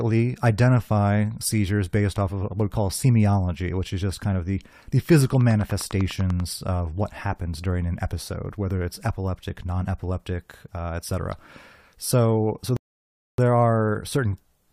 accurately identify seizures based off of what we call semiology, which is just kind of the, the physical manifestations of what happens during an episode, whether it's epileptic, non epileptic, uh, etc. So, so there are certain